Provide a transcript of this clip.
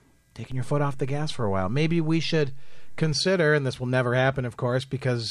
taking your foot off the gas for a while. Maybe we should consider, and this will never happen, of course, because